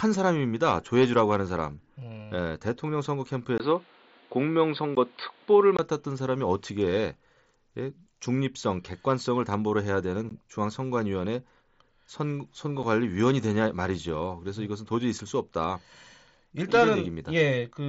한 사람입니다. 조혜주라고 하는 사람. 음. 예, 대통령 선거 캠프에서 공명 선거 특보를 맡았던 사람이 어떻게 예, 중립성, 객관성을 담보로 해야 되는 중앙선관위원회 선, 선거관리위원이 되냐 말이죠. 그래서 이것은 도저히 있을 수 없다. 일단은 예,